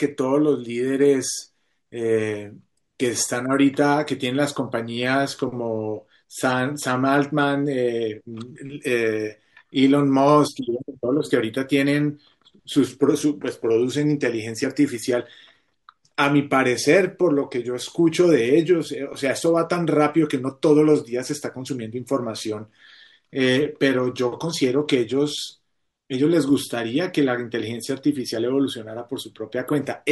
que todos los líderes eh, que están ahorita, que tienen las compañías como Sam, Sam Altman, eh, eh, Elon Musk, y bueno, todos los que ahorita tienen sus, pro- su- pues producen inteligencia artificial. A mi parecer, por lo que yo escucho de ellos, eh, o sea, eso va tan rápido que no todos los días se está consumiendo información eh, pero yo considero que ellos, ellos les gustaría que la inteligencia artificial evolucionara por su propia cuenta.